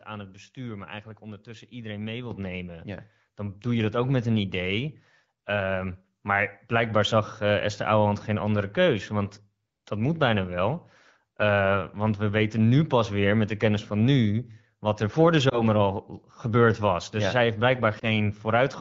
aan het bestuur, maar eigenlijk ondertussen iedereen mee wilt nemen. Ja dan doe je dat ook met een idee. Ehm, maar blijkbaar zag eh, Esther Ouwehand geen andere keus, want dat moet bijna wel. Eh, want we weten nu pas weer, met de kennis van nu, wat er voor de zomer al gebeurd was. Dus zij heeft blijkbaar geen vooruitgang